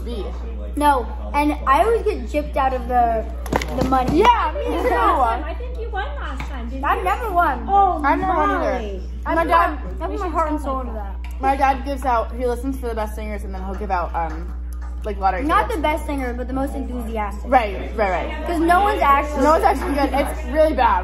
to be. No, and I always get gypped out of the the money. Yeah, me too. I think you won last time. I you? never won. Oh, I never won either. My, my dad, I put my heart and soul into that. My dad gives out. He listens for the best singers, and then he'll give out um like lottery. Not the best singer, but the most enthusiastic. Right, right, right. Because no one's actually. No one's actually good. It's really bad.